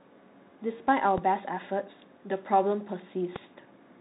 despite our best efforts the problem persists